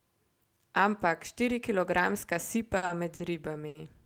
Ampak, štirikilogramska sipa med ribami!